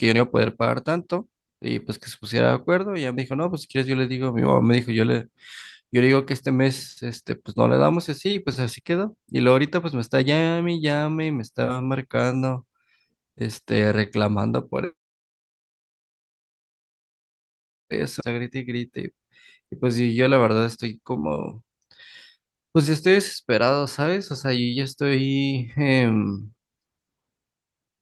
que yo no iba a poder pagar tanto y pues que se pusiera de acuerdo y ella me dijo, no, pues si quieres yo le digo, mi mamá me dijo, yo le, yo le digo que este mes, este, pues no le damos y así, y pues así quedó. Y luego ahorita pues me está llame, y llame, y me está marcando, este, reclamando por eso, o sea, grite y grite. Y pues sí, yo la verdad estoy como, pues ya estoy desesperado, ¿sabes? O sea, yo ya estoy, em,